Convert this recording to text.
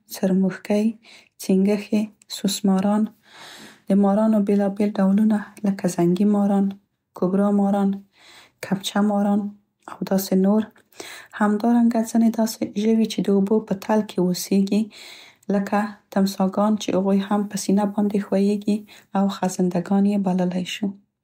څرمښکۍ، څينګښې، سوسماران، د مارانو بیلابیل ډولونه لکه زنګي ماران، کبرا ماران، کبچه ماران او داسې نور. همدرانګه ځينې داسې ژوي چې د اوبو په تل کې اوسیګي لکه تمساح ګان چې هغوی هم په سینه باندې ښوییګي او خزنده ګان یې بللی شو.